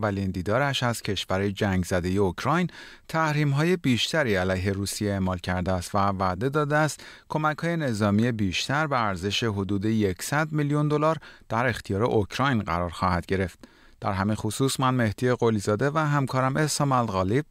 اولین دیدارش از کشور جنگ زده اوکراین تحریم های بیشتری علیه روسیه اعمال کرده است و وعده داده است کمک های نظامی بیشتر به ارزش حدود 100 میلیون دلار در اختیار اوکراین قرار خواهد گرفت. در همین خصوص من مهدی قلیزاده و همکارم اسام الغالیب